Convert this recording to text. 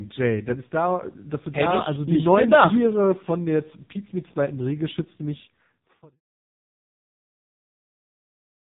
Jay. Das ist da, dafür Hätt da. Also, die neuen gedacht. Biere von der Pizmi zweiten Regel schützen mich vor den bösen Geistern.